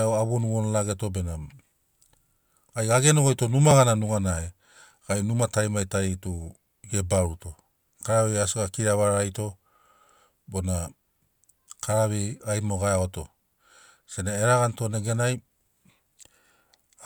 a vonuvonu rageto benamo gai ga geno goito numa gana nuganai gai numa tarimari tari ge baru to kara vei asi ga kira vararito bona karavei gai moga iagoto senagi e laganito neganai